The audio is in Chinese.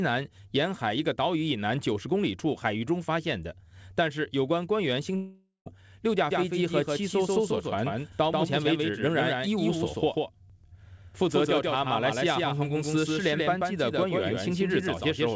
南沿海一个岛屿以南九十公里处海域中发现的。但是，有关官员星六架飞机和七艘搜索船到目前为止仍然一无所获。负责调查马来西亚航空公司失联班机的官员星期日早些时候说，